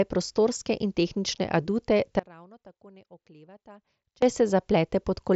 prostorske in tehnične adute če se zapletle pod